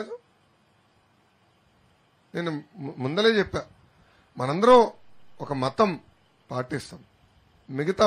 నేను ముందలే చెప్పా మనందరం ఒక మతం పాటిస్తాం మిగతా